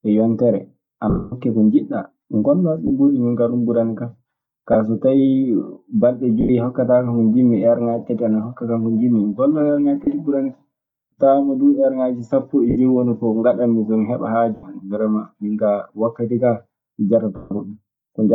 e yontere ana hokke ko njiɗɗaa, mi gollan, min kaa ko ɗun ɓurani kan. Kaa, so tawii balɗe joy hokkataa kan ko njiɗmi, eerŋaaji tati ene hokka kan ko njiɗmi, mi golla eerŋaaji tati ɓurani kan. So tawaama duu, eerŋaaji sappo e joy woni ko ngaɗammi so mi heɓa haaju an, wereman min kaa wakkati kaa mi jatotaako ɗun. Ko